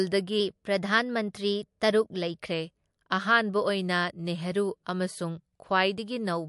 ꯗꯜꯗꯒꯤ ꯄ꯭ꯔꯙꯥꯟ ꯃꯟꯇ꯭ꯔꯤ ꯇꯔꯨꯛ ꯂꯩꯈ꯭ꯔꯦ, ꯑꯍꯥꯟꯕ ꯑꯣꯏꯅ ꯅꯦꯍꯔꯨ ꯑꯃꯁꯨꯡ ꯈ꯭ꯋꯥꯏꯗꯒꯤ ꯅꯧꯕ